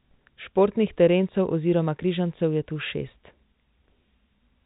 Športnih terencev oziroma križancev je tu šest.